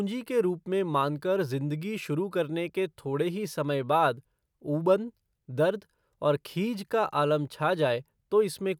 पूँजी के रूप में मानकर जिंदगी शुरू करने के थोड़े ही समय बाद ऊबन, दर्द और खीझ का आलम छा जाए तो इसमें